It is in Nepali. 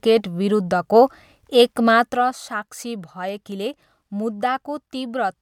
विरुद्धको एक मात्र साक्षी भएकीले मुद्दाको तीव्र